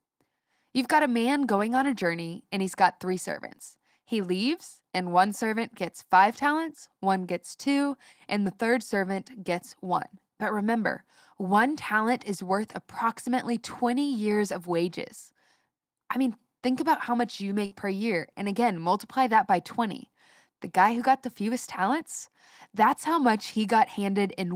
You've got a man going on a journey, and he's got three servants. He leaves, and one servant gets five talents, one gets two, and the third servant gets one. But remember, one talent is worth approximately 20 years of wages. I mean, think about how much you make per year, and again, multiply that by 20. The guy who got the fewest talents, that's how much he got handed in